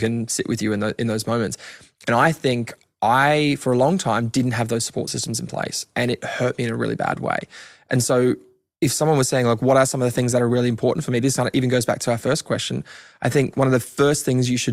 can sit with you in, the, in those moments. And I think I, for a long time, didn't have those support systems in place and it hurt me in a really bad way. And so if someone was saying like what are some of the things that are really important for me this kind of even goes back to our first question i think one of the first things you should